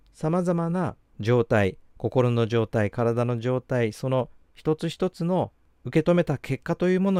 様々な状態、心の状態、体の状態、その一つ一つの受け止めた結果というもの